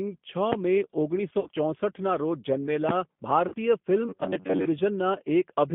છ મે, ઓગણીસસો ચોસઠના રોજ જન્મેલા, ભારતીય ફિલ્મ અને ટેલિવિઝનના એક